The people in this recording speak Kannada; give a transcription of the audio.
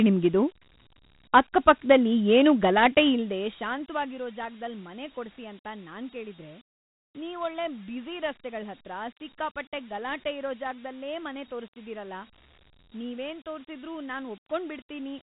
ನಿಮ್ಗಿದು?! ಅಕ್ಕಪಕ್ದಲ್ಲಿ ಏನೂ ಗಲಾಟೆ ಇಲ್ದೇ ಶಾಂತ್ವಾಗಿರೋ ಜಾಗ್ದಲ್ಲ್ ಮನೆ ಕೊಡ್ಸಿ ಅಂತ ನಾನ್‌ ಕೇಳಿದ್ರೆ, ನೀವೊಳ್ಳೆ ಬ್ಯುಸಿ ರಸ್ತೆಗಳ್ಹತ್ರ, ಸಿಕ್ಕಾಪಟ್ಟೆ ಗಲಾಟೆ ಇರೋ ಜಾಗ್ದಲ್ಲೇ ಮನೆ ತೋರುಸ್ತಿದೀರಲ್ಲ? ನೀವೇನ್ ತೋರ್ಸಿದ್ರೂ ನಾನ್ ಒಪ್ಕೊಂಡ್‌ಬಿಡ್ತೀವಿ